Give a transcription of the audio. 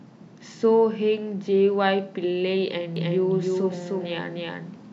So Heng J Y Pillay and Yeo Song Nian